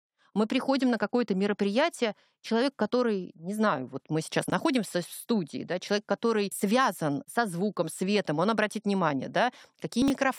мы приходим на какое-то мероприятие, человек, который, не знаю, вот мы сейчас находимся в студии, да, человек, который связан со звуком, светом, он обратит внимание, да, какие микрофоны,